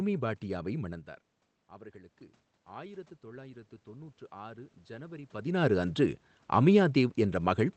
ரோமி பாட்டியாவை மணந்தார், அவர்களுக்கு ஆயிரத்து தொள்ளாயிறத்து தொண்ணூற்று ஆறு ஜனவரி பதினாறு அன்று அமியா தேவ் என்ற மகள்